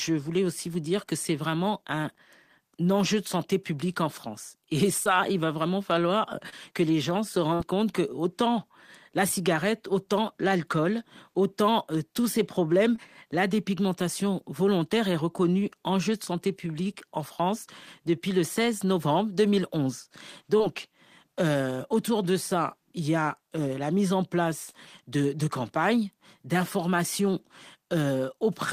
je voulais aussi vous dire que c'est vraiment un enjeu de santé publique en France. Et ça, il va vraiment falloir que les gens se rendent compte que autant la cigarette, autant l'alcool, autant euh, tous ces problèmes. La dépigmentation volontaire est reconnue enjeu de santé publique en France depuis le 16 novembre 2011. Donc, euh, autour de ça, il y a euh, la mise en place de, campagnes, d'informations auprès